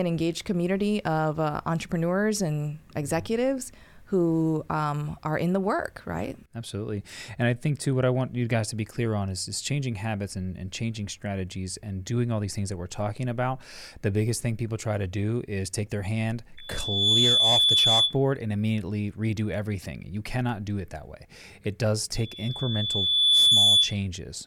an engaged community of uh, entrepreneurs and executives who um, are in the work, right? Absolutely. And I think, too, what I want you guys to be clear on is, is changing habits and, and changing strategies and doing all these things that we're talking about. The biggest thing people try to do is take their hand, clear off the chalkboard, and immediately redo everything. You cannot do it that way. It does take incremental, small changes